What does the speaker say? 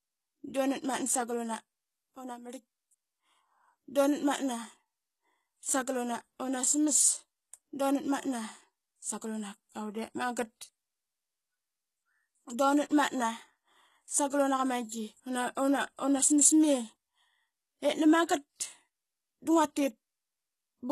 de utmat na sagal una mritik. dunatmatna sagal una smas. dunat matna sagal una kakau dep magat dunat matna sagal una as mas mai ip nani magat da nani nguatit